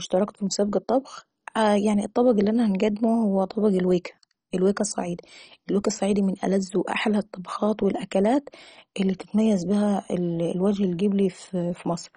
اشتركت في مسابقة طبخ الطبق اللي انا هنقدمه هو الويكي (الويكة الصعيداي). الويكةالصعيدي من ألذ واجمل الاكلات اللي بيتميز بيها الوجه القبلي في مصر.